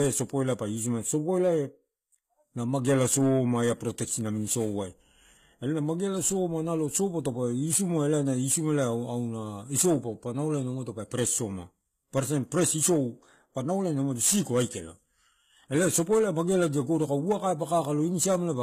ia sopo ela pa use simua. Sopo elai mageala soma eh ia protation isouai. Mageala soma eh ia protation isouai. Mageala soma, nalo sopo taupe use simua ela na auna, isou pa naulaina umado tape fresh soma ppaparataim fresh isou pa naulaina siko aikala, elai sopo ela mageala diagore aika. Uwakai pa; kakalo, ini kain siamela pa